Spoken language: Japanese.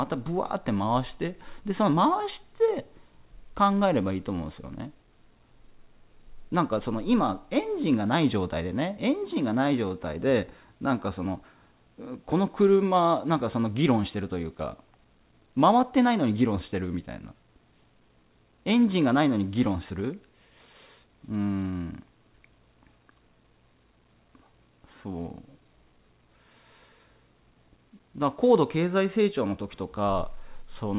たブワーって回してでその回して考えればいいと思うんですよね。なんかその今エンジンがない状態でねエンジンがない状態でなんかそのこの車なんかその議論してるというか回ってないのに議論してるみたいなエンジンがないのに議論するうんそうだ高度経済成長の時とかそ